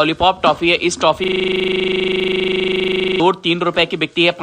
lollipop toffee है इस toffee दो तीन रुपए की बिकती है